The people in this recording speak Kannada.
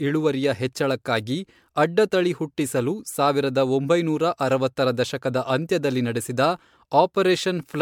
ಇಳುವರಿಯ ಹೆಚ್ಚಳಕ್ಕಾಗಿ, ಅಡ್ಡತಳಿ ಹುಟ್ಟಿಸಲು, ಸಾವಿರದ ಒಂಬೈನೂರ ಅರವತ್ತರ ದಶಕದ ಅಂತ್ಯದಲ್ಲಿ ನಡೆಸಿದ ಆಪರೇಷನ್